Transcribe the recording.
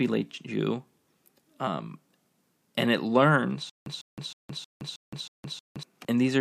manipulate you, um, and it learns And these are